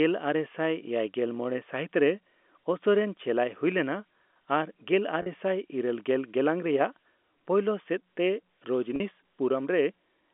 ᱜᱮᱞᱟᱨᱮᱥᱟᱭ ᱮᱭᱟᱭᱜᱮᱞ ᱢᱚᱲᱮ ᱥᱟᱹᱦᱤᱛᱨᱮ ᱳᱥᱳᱨᱮᱱ ᱪᱮᱞᱟᱭ ᱦᱩᱭᱞᱮᱱᱟ ᱟᱨ ᱜᱮᱞᱟᱨᱮᱥᱟᱭ ᱤᱨᱟᱹᱞᱜᱮᱞ ᱜᱮᱞᱟᱝ ᱨᱮᱭᱟᱜ ᱯᱳᱭᱞᱳ ᱥᱮᱫ ᱛᱮ ᱨᱚᱡᱽᱱᱤᱥ ᱯᱩᱨᱚᱢ ᱨᱮᱭ